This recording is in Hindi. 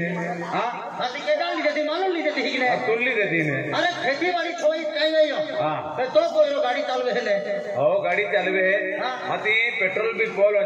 हां अभी केदा ली दे मालूम ली दे ही ने अब्दुल ली दे दी ने अरे खेती बाड़ी छोई काई गई हो हां तो बोलो गाड़ी चालवे है ले हो गाड़ी चालवे है हाथी पेट्रोल भी बोलो